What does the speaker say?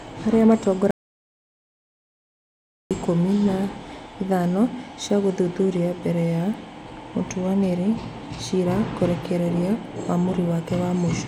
Arĩa matongoragia ikũmi na ithano cia gũthuthuria mbere ya mũtuanĩri cira kũrekereria ũamũri wake wa mũico.